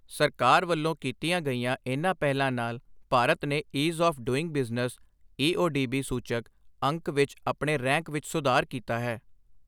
ਸਰਕਾਰ ਵੱਲੋਂ ਕੀਤੀਆਂ ਗਈਆਂ ਇਨ੍ਹਾਂ ਪਹਿਲਾਂ ਨਾਲ ਭਾਰਤ ਨੇ ease of doing business EODB ਸੂਚਕ ਅੰਕ ਵਿੱਚ ਆਪਣੇ ਰੈਂਕ ਵਿੱਚ ਸੁਧਾਰ ਕੀਤਾ ਹੈ।